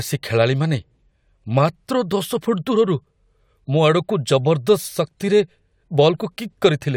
ଖେଳାଳିମାନେ ମାତ୍ର ୧୦ ଫୁଟ ଦୂରରୁ ମୋ ଆଡ଼କୁ ଜବରଦସ୍ତ ଶକ୍ତିରେ ବଲ୍‌କୁ କିକ୍‌ କରିଥିଲେ।